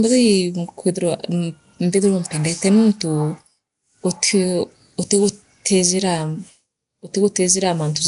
mbere ikwitherwa m mpendente muntu utiu utigutijira utigutijira mantu